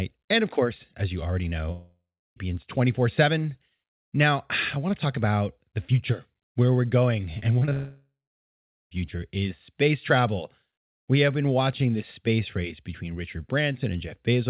And of course, as you already know, Sapiens 24 7. Now, I want to talk about the future, where we're going. And one of future is space travel. We have been watching this space race between Richard Branson and Jeff Bezos,